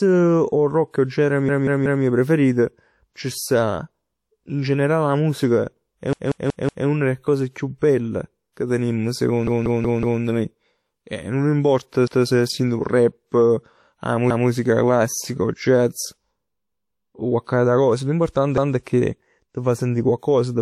'o rock è 'o genere mij preferit, ci sta in generale a musica è una d' 'e cose chiù belle che tenimm secondo me. E nun importa se t' sient 'o rap, 'a musica classica, 'o jazz, o cocch'ata cos. L'importante è che t' fa sentì coccos, t'